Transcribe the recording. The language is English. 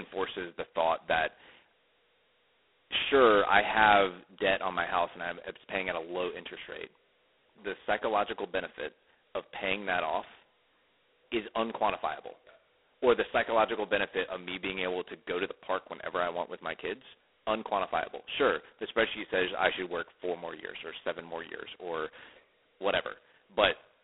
reinforces the thought that sure I have debt on my house and I'm it's paying at a low interest rate. The psychological benefit of paying that off is unquantifiable or the psychological benefit of me being able to go to the park whenever I want with my kids unquantifiable. Sure, the spreadsheet says I should work four more years or seven more years or whatever, but